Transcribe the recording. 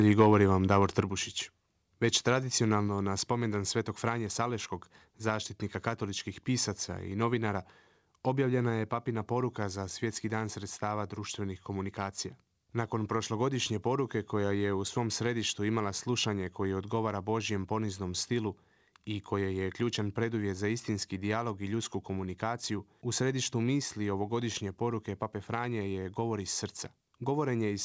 govori vam Davor Trbušić. Već tradicionalno na spomendan Svetog Franje Saleškog, zaštitnika katoličkih pisaca i novinara, objavljena je papina poruka za svjetski dan sredstava društvenih komunikacija. Nakon prošlogodišnje poruke koja je u svom središtu imala slušanje koje odgovara Božjem poniznom stilu i koje je ključan preduvjet za istinski dijalog i ljudsku komunikaciju, u središtu misli ovogodišnje poruke Pape Franje je govori srca – govorenje iz